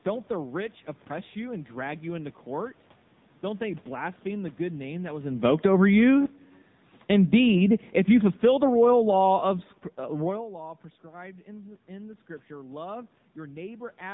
Don't the rich oppress you and drag you into court? Don't they blaspheme the good name that was invoked over you? Indeed, if you fulfill the royal law of uh, royal law prescribed in in the scripture, love your neighbor